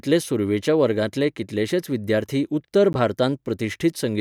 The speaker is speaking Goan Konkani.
सुरवेच्या वर्गांतले कितलेशेच विद्यार्थी उत्तर भारतांत प्रतिश्ठीत